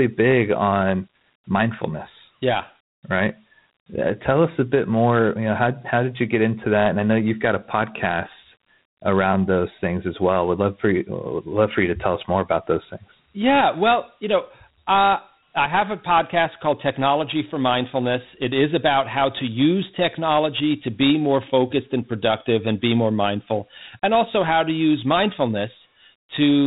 big on mindfulness. Yeah. Right. Uh, tell us a bit more. You know, how how did you get into that? And I know you've got a podcast around those things as well. Would love for you would love for you to tell us more about those things. Yeah. Well, you know, uh, I have a podcast called Technology for Mindfulness. It is about how to use technology to be more focused and productive and be more mindful, and also how to use mindfulness to